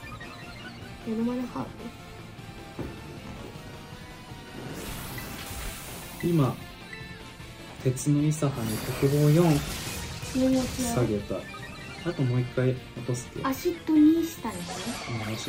ハー今鉄のイサハに国防4下げたあともう一回落とすアシッ2したんですねアシ